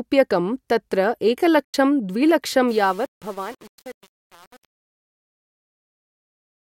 रूप्यकम् तत्र एकलक्षं द्विलक्षं यावत् भवान् इच्छति तावदेव तत्र भवान् यथा मूल्येण